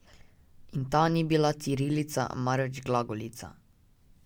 In ta ni bila cirilica, marveč glagolica.